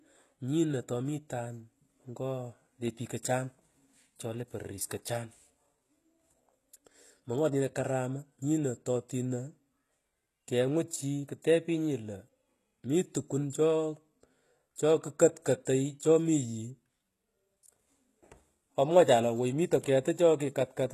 nyino tomitan ngo lee pikochari chole pororis kochari mmh mongot nyino karam nyino totino kengun chi ktepunyi lo mi tukun cho chokukotkotoy chomi yii omwochan lo owey mito ketu chokikatkat